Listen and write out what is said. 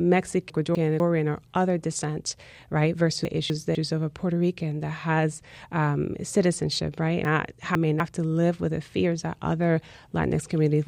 Mexican, Ecuadorian, or other descent, right, versus the issues of a Puerto Rican that has um, citizenship, right, and may not have to live with the fears that other Latinx communities